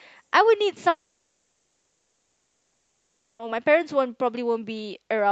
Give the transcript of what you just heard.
I would need know my parents won't probably won't be around